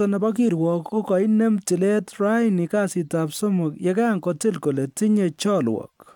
nebo kirwoget kogoinem tilet raeni kasitab somok, ye kan kotil kole tinye cholwok